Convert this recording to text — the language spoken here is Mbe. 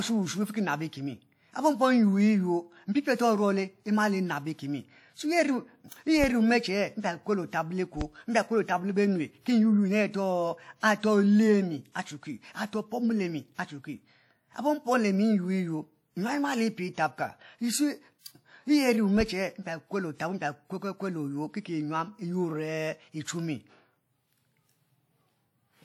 wushu wushu, ifi kina na okimi apom pom nyu nyu mpipie areto omole imalo enab ekimi, so eri mom are e che empiake kue le otabo likuo mpia ke kue le otubo le benue ki nyuem yuen areto a lem achuki are alemi achuki apom pom le nyur yuor nyuam imali pie tabka yousee mpia ke kue kie le eyour ki nyuam iyuor echumi